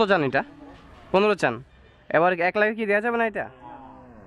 চান এটা পনেরো চান এবার এক লাখ কি দেওয়া যাবে না এটা